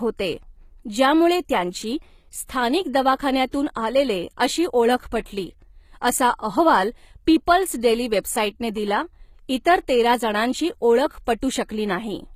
होते, ज्यामुळे त्यांची 'स्थानिक दवाखान्यातून आलेले' अशी ओळख पटली, असा अहवाल पीपल्स डेली वेबसाइटने दिला, इतर तेरा जणांची ओळख पटू शकली नाही.